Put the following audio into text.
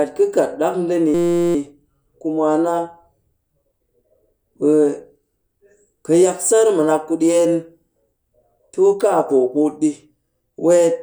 ka kat ɗak ndeni ku mwaan na, ɓe ka yak sar mɨnak ku ɗyeen ti ku kaa poo kuut ɗi weet